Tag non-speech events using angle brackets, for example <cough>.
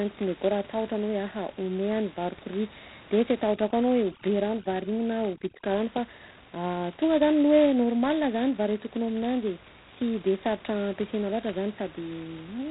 sy may gô raha hatahotra anao hoe: aha, ho may a ny variko ry, de sy hatahotra koa anao hoe be rano vary igny na ho bitika rano fa <hesitation> tonga zany ny hoe normal zany vary atokonao aminanjy, sy de sarotra ampiasaina loatra zany sady